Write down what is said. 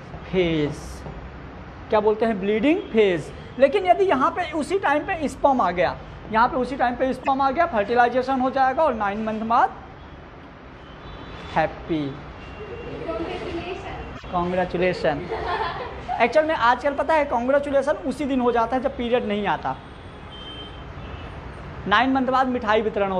phase क्या बोलते हैं ब्लीडिंग फेज लेकिन यदि यहाँ पे उसी टाइम पे स्पम आ गया यहाँ पे उसी टाइम पे स्पम आ गया फर्टिलाइजेशन हो जाएगा और नाइन मंथ बाद हैप्पी कॉन्ग्रेचुलेसन एक्चुअल में आजकल पता है कॉन्ग्रेचुलेसन उसी दिन हो जाता है जब पीरियड नहीं आता नाइन मंथ बाद मिठाई वितरण